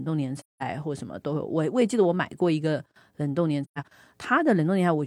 冻年菜或者什么都有，我我也记得我买过一个冷冻年菜，它的冷冻年菜我